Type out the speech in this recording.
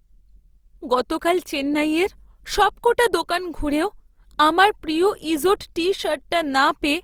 গতকাল চেন্নাইয়ের সবকটা দোকান ঘুরেও আমার প্রিয় ইজোড টি শার্টটা না পেয়ে